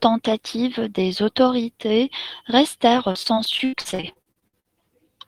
tentatives des autorités restèrent sans succès.